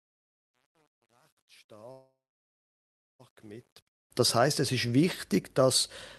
als Pfarrer recht stark mit. Das heißt, es ist wichtig, dass